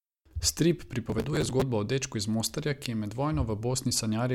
Strip pripoveduje zgodbo o dečku iz Mostarja, ki je med vojno v Bosni sanjaril